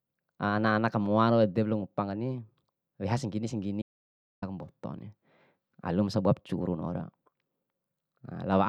ana ana kamoa ede lao ngupanani, weha sanggini sanggini weha kambotoni, alum sabuap curun waora, loa